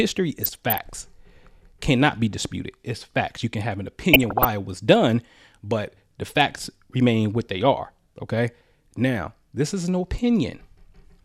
history is facts, cannot be disputed. It's facts. You can have an opinion why it was done, but the facts remain what they are. Okay. Now, this is an opinion.